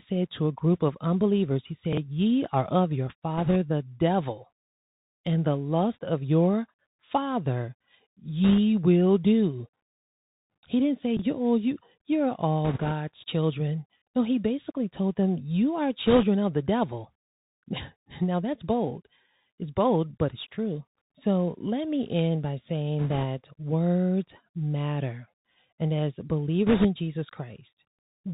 said to a group of unbelievers, He said, Ye are of your father the devil, and the lust of your father ye will do. He didn't say, You're all, you, you're all God's children. No, he basically told them, You are children of the devil. now that's bold. It's bold, but it's true. So let me end by saying that words matter. And as believers in Jesus Christ,